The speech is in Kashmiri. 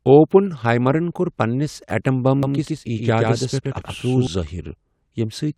اوپن ہائیمرن کوٚر پننس ایٹم بم کِس ایجادس پیٹھ افسوس ظاہر ییٚمہِ سۭتۍ